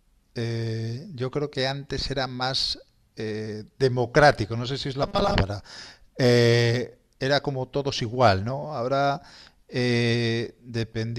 eh, yo creo que antes era más eh, democrático, no sé si es la palabra. Eh, era como todos igual, ¿no? Ahora, eh, dependiendo